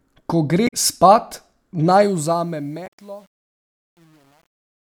Ko gre spat, naj vzame metlo in jo naj prisloni